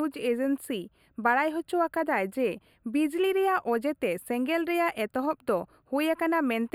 agency ᱵᱟᱰᱟᱭ ᱦᱚᱪᱚ ᱟᱠᱟᱫᱟᱭ, ᱡᱮ ᱵᱤᱡᱽᱞᱤ ᱨᱮᱭᱟᱜ ᱚᱡᱮ ᱛᱮ ᱥᱮᱜᱮᱸᱞ ᱨᱮᱭᱟᱜ ᱮᱛᱚᱦᱚᱵ ᱫᱚ ᱦᱳᱭ ᱟᱠᱟᱱᱟ ᱢᱮᱱᱛᱮ